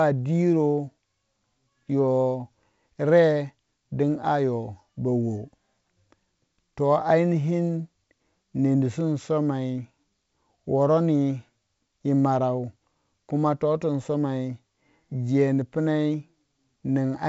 diro yoh reh din ara yoh ba woh toh ainihi nendu sir in somai woroni yi marau kuma ton tun somai dendu punei nin